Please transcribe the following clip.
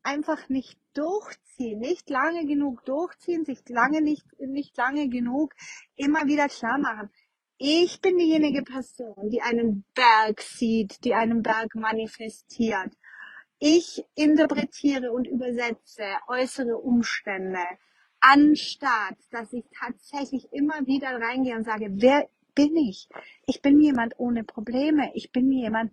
einfach nicht durchziehen, nicht lange genug durchziehen, sich lange nicht, nicht lange genug immer wieder klar machen. Ich bin diejenige Person, die einen Berg sieht, die einen Berg manifestiert. Ich interpretiere und übersetze äußere Umstände, anstatt dass ich tatsächlich immer wieder reingehe und sage, wer bin ich? Ich bin jemand ohne Probleme. Ich bin jemand